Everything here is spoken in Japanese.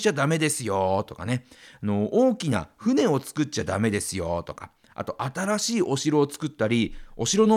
しちゃダメですよ、とかね。あの、大きな船を作っちゃダメですよ、とか。あと、新しいお城を作ったり、お城